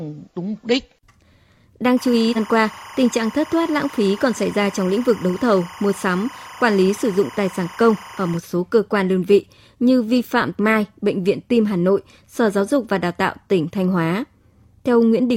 không đúng đích. Đáng chú ý, gian qua, tình trạng thất thoát lãng phí còn xảy ra trong lĩnh vực đấu thầu, mua sắm, quản lý sử dụng tài sản công ở một số cơ quan đơn vị như vi phạm Mai, Bệnh viện Tim Hà Nội, Sở Giáo dục và Đào tạo tỉnh Thanh Hóa. Theo ông Nguyễn